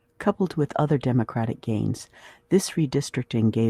Coupled with other Democratic gains, this redistricting gave